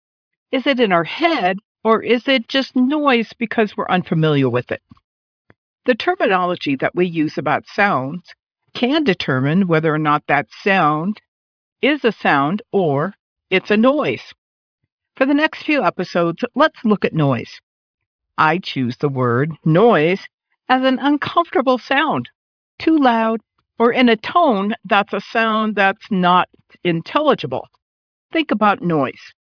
Is it in our head or is it just noise because we're unfamiliar with it? The terminology that we use about sounds can determine whether or not that sound is a sound or it's a noise. For the next few episodes, let's look at noise. I choose the word noise as an uncomfortable sound, too loud, or in a tone that's a sound that's not intelligible. Think about noise.